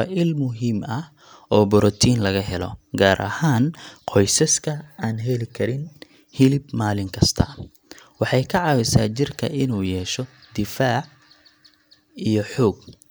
waa il muhiim ah oo borotiin laga helo, gaar ahaan qoysaska aan heli karin hilib maalin kasta. Waxay ka caawisaa jirka inuu yeesho difaac iyo xoog